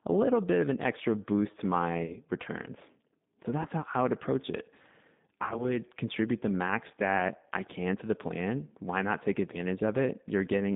a little bit of an extra boost to my returns. So that's how I would approach it. I would contribute the max that I can to the plan. Why not take advantage of it? You're getting